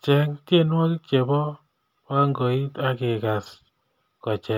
Cheng tyenwogik chebo pangoit akigas kochesan